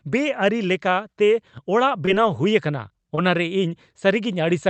ᱵᱮᱼᱟᱹᱨᱤ ᱞᱮᱠᱟ ᱛᱮ ᱚᱲᱟᱜ ᱵᱮᱱᱟᱣ ᱦᱩᱭ ᱟᱠᱟᱱᱟ ᱚᱱᱟᱨᱮ ᱤᱧ ᱥᱟᱹᱨᱤᱜᱤᱧ ᱟᱹᱲᱤᱥ